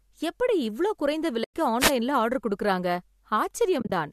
எப்படி இவ்ளோ குறைந்த விலைக்கு ஆன்லைன்ல ஆர்டர் கொடுக்கறாங்க ஆச்சரியம் தான்